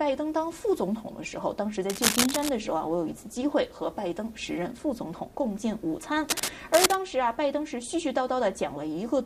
拜登当副总统的时候，当时在旧金山的时候啊，我有一次机会和拜登时任副总统共进午餐，而当时啊，拜登是絮絮叨叨的讲了一个